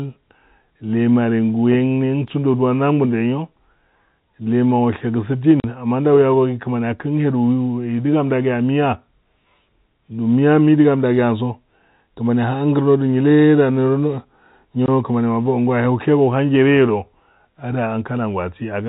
angullemanugu yen oson endondangundo neman oshegu sittin amandauyugo digandaye amiya miyamidigum dage anso kimani ahae girodo baushego ohangerego do adah ankalangu